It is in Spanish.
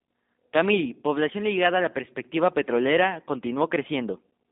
Camiri población ligada a la perspectiva petrolera, continuó creciendo.